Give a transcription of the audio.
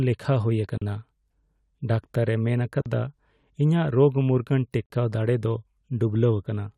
ᱞᱮᱠᱷᱟ ᱦᱩᱭ ᱟᱠᱟᱱᱟ ᱾ ᱰᱟᱠᱛᱟᱨᱼᱮ ᱢᱮᱱ ᱟᱠᱟᱫᱟ ᱤᱧᱟᱜ ᱨᱳᱜ ᱢᱩᱨᱜᱟᱹᱱ ᱴᱮᱠᱟᱣ ᱫᱟᱲᱮ ᱫᱚ ᱰᱩᱵᱞᱟᱹᱣ ᱟᱠᱟᱱᱟ ᱾